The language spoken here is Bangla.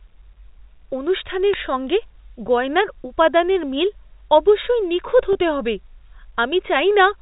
অনুষ্ঠানের সঙ্গে গয়নার উপাদানের মিল অবশ্যই নিখুঁত হতে হবে। আমি চাই না